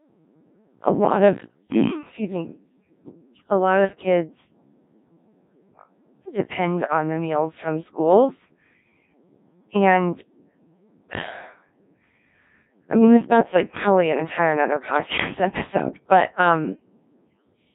a lot of excuse me, a lot of kids depend on the meals from schools, and. I mean this that's like probably an entire another podcast episode, but um